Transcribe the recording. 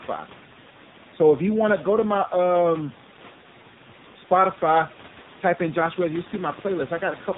So if you want to go to my um Spotify, type in Joshua, you'll see my playlist. I got a couple